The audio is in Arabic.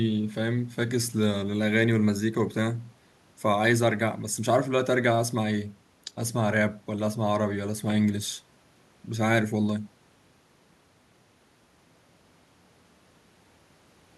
قوي فاهم فاكس ل- للاغاني والمزيكا وبتاع فعايز ارجع بس مش عارف دلوقتي ارجع اسمع ايه اسمع راب ولا اسمع عربي ولا اسمع انجليش مش عارف والله